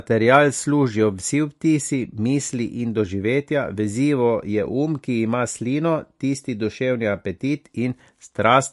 material služijo vsi vtisi, misli in doživetja, vezivo je um, ki ima slino, tisti duševni apetit in strast,